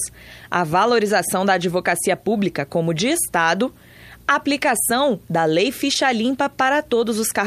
a valorização da advocacia pública como de Estado aplicação da Lei Ficha Limpa para todos os